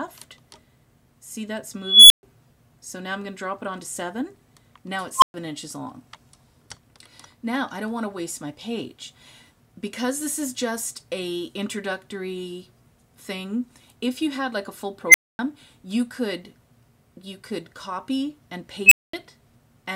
left? See that's So now I'm going to drop it onto 7. Now it's 7 inches long. Now I don't want to waste my page. Because this is just a introductory thing, if you had like a full program, you could you could copy and paste it